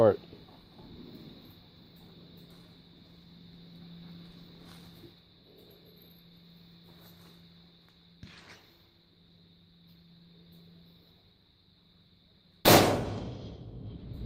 short.